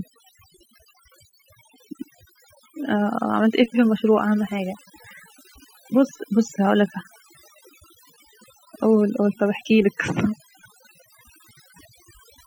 آه، عملت ايه في المشروع اهم حاجة بص بص هقولك قول قول طب احكي لك قصة